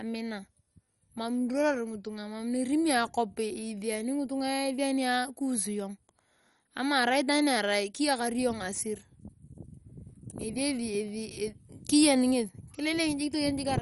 Amina mam nimoro ngitunga mam nirimi akop isiyani ngitunga kuhusu ama arai itaan niarai kiyakar yong asir. keyen ngas kililing jiik